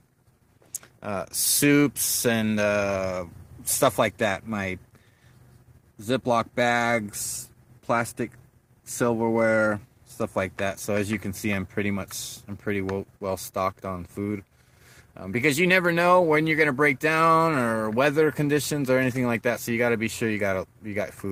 uh, soups and uh, stuff like that. My Ziploc bags, plastic silverware, stuff like that. So as you can see, I'm pretty much, I'm pretty well, well stocked on food um, because you never know when you're going to break down or weather conditions or anything like that. So you got to be sure you got you got food